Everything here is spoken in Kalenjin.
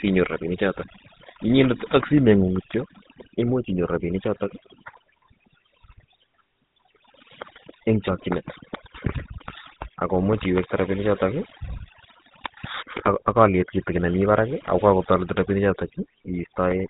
sinyoru rabini chotok, inyendet aKk simoing'ung kityo imuch inyoru rabini chotok en chokyinet ak ko imuch iwekte rabini chotok ak oliet kitikin nemii barak ak kotoretin rabini chotok istoe